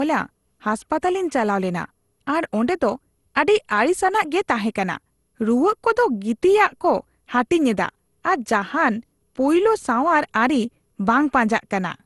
ᱦᱚᱞᱟ ᱦᱟᱥᱯᱟᱛᱟᱞᱤᱧ ᱪᱟᱞᱟᱣ ᱞᱮᱱᱟ ᱟᱨ ᱚᱸᱰᱮ ᱫᱚ ᱟᱹᱰᱤ ᱟᱹᱲᱤᱥᱼᱟᱱᱟᱜ ᱜᱮ ᱛᱟᱦᱮᱸᱠᱟᱱᱟ ᱾ ᱨᱩᱣᱟᱹᱜ ᱠᱚᱫᱚ ᱜᱤᱛᱤᱡᱼᱟᱜ ᱠᱚ ᱦᱟᱹᱴᱤᱧᱮᱫᱟ ᱟᱨ ᱡᱟᱦᱟᱱ ᱯᱳᱭᱞᱳ ᱥᱟᱸᱣᱟᱨ ᱟᱹᱨᱤ ᱵᱟᱝ ᱯᱟᱸᱡᱟᱜ ᱠᱟᱱᱟ ᱾